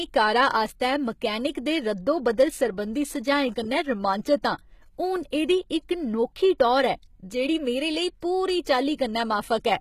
कारा आस्तै मैकेनिक दे रद्दो बदल सरबंधी सुझाएं कन्नै रोमांचत आं। हून इ'दी इक नोखी टौह्र ऐ जेह्ड़ी मेरे लेई पूरी चाल्ली कन्नै माफक ऐ।